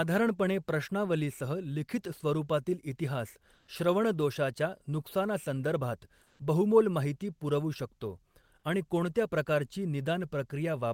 साधारणपणे प्रश्नावलीसह लिखित स्वरूपातील इतिहास, श्रवण दोषाच्या नुकसानासंदर्भात बहुमोल माहिती पुरवू शकतो, आणि कोणत्या प्रकारची निदान प्रक्रिया